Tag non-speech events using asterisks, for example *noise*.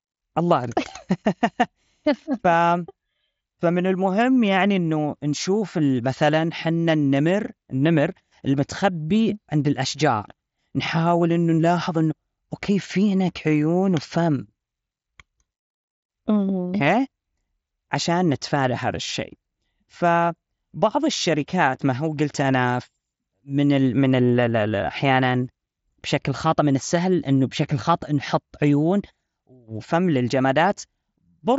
الله عليك *laughs* ف... فمن المهم يعني انه نشوف مثلا حنا النمر النمر المتخبي عند الاشجار نحاول انه نلاحظ انه اوكي في هناك عيون وفم أمم. اوكي عشان نتفادى هذا الشيء فبعض الشركات ما هو قلت انا من الـ من ال احيانا بشكل خاطئ من السهل انه بشكل خاطئ نحط عيون وفم للجمادات برضو